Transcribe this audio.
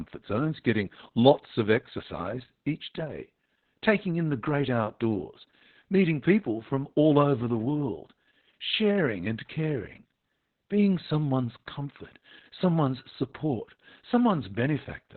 comfort zones, getting lots of exercise each day, taking in the great outdoors, meeting people from all over the world, sharing and caring being someone's comfort, someone's support, someone's benefactor,